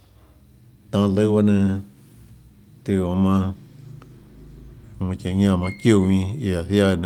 tanå lùã baâ nenã tíã oå manã manã çiáhå ñánã manã çiúã ðuinã iã áå ziaã nenã